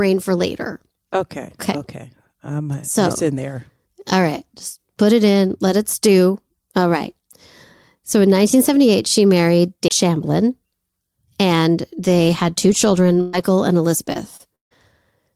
brain for later. Okay. Okay. Okay. I'm so, it's in there. All right. Just put it in, let it stew. All right. So in 1978, she married Shamblin, and they had two children, Michael and Elizabeth.